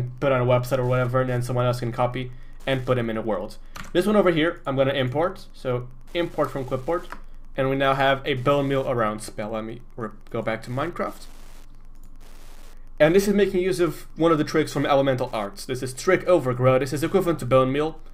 put on a website or whatever, and then someone else can copy and put them in a world. This one over here, I'm gonna import. So import from clipboard, and we now have a bone meal around spell. Let me go back to Minecraft. And this is making use of one of the tricks from Elemental Arts. This is Trick Overgrow. This is equivalent to Bone Meal.